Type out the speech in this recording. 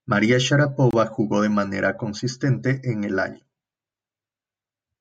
María Sharápova jugó de manera consistente en el año.